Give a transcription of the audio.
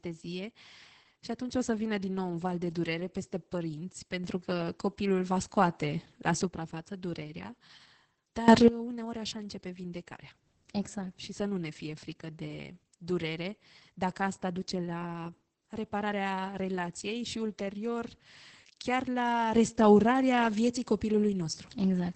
anestezie. Și atunci o să vină din nou un val de durere peste părinți, pentru că copilul va scoate la suprafață durerea, dar uneori așa începe vindecarea. Exact. Și să nu ne fie frică de durere, dacă asta duce la repararea relației și ulterior chiar la restaurarea vieții copilului nostru. Exact,